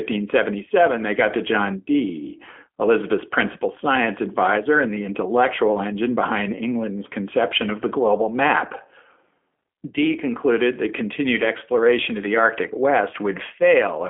1577, they got to John Dee, Elizabeth's principal science advisor and the intellectual engine behind England's conception of the global map. Dee concluded that continued exploration of the Arctic West would fail